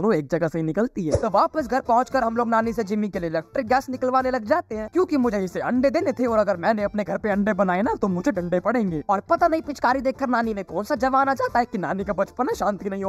दोनों एक जगह से निकलती है तो वापस घर पहुँच हम लोग नानी से जिम्मी के लिए इलेक्ट्रिक गैस निकलवाने लग जाते हैं क्यूँकी मुझे इसे अंडे देने थे और अगर मैंने अपने घर पे अंडे बनाए ना तो मुझे डंडे पड़ेंगे और पता नहीं पिचकारी देखकर नानी ने कौन सा जवाना जाता है कि नानी का बचपन है शांति नहीं हो